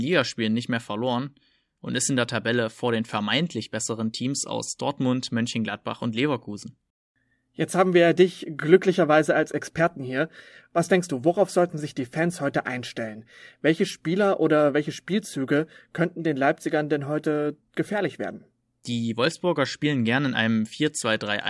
Ligaspielen nicht mehr verloren und ist in der Tabelle vor den vermeintlich besseren Teams aus Dortmund, Mönchengladbach und Leverkusen. Jetzt haben wir dich glücklicherweise als Experten hier. Was denkst du, worauf sollten sich die Fans heute einstellen? Welche Spieler oder welche Spielzüge könnten den Leipzigern denn heute gefährlich werden? Die Wolfsburger spielen gerne in einem 4-2-3-1